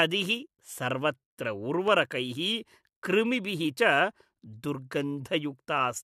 छदिः सर्वत्र उर्वरकैः, कृमिभिः च दुर्गन्धयुक्ता अस्ति।